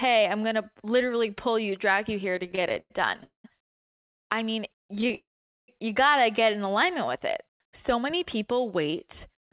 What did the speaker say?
"Hey, I'm going to literally pull you, drag you here to get it done." I mean, you you got to get in alignment with it. So many people wait